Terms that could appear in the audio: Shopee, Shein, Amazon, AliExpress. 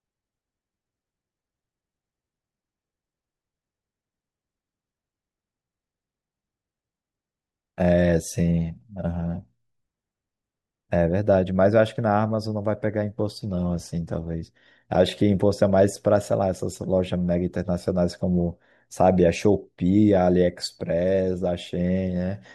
É, sim. É verdade, mas eu acho que na Amazon não vai pegar imposto não, assim, talvez. Acho que imposto é mais para, sei lá, essas lojas mega internacionais como, sabe, a Shopee, a AliExpress, a Shein, né?